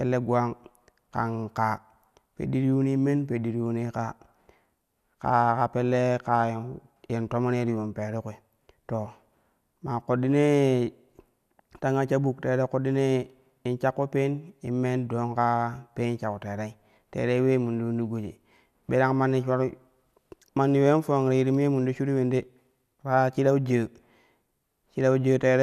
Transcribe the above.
pelle gilang kan kaa, peddi ti yuunii men peddi ti yuunii kaa, kaa ka pelle kaa yeu toma ye ti yuum pee ti kuui to ma koɗɗine ye tanga sha tero koɗɗine in shakko peen in meen ɗong ka peen shau terei, terei ulee mun ti yuun ti goji birang manni manni kaa shirau jaa shirau jaa tere